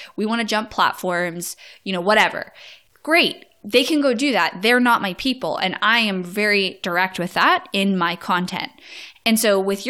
We want to jump platforms, you know, whatever. Great they can go do that. They're not my people. And I am very direct with that in my content. And so with